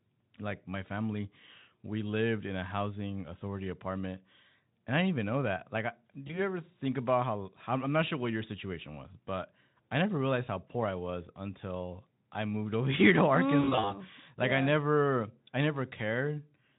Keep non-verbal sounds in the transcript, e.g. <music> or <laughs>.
like my family." we lived in a housing authority apartment, and I didn't even know that. Like, I, do ever think about how, how? I'm not sure what your situation was, but I never realized how poor I was until I moved <laughs> over here to Arkansas. Mm, like, yeah. I never, I never cared.